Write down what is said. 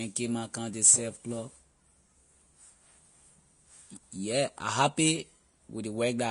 cape mount county surf club yeah I happy with ley work that